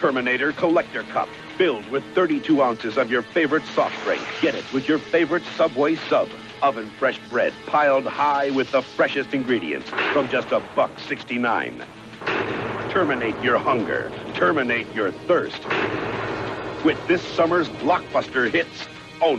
Terminator Collector Cup. Filled with 32 ounces of your favorite soft drink. Get it with your favorite Subway sub. Oven fresh bread piled high with the freshest ingredients from just a buck 69. Terminate your hunger. Terminate your thirst. With this summer's blockbuster hits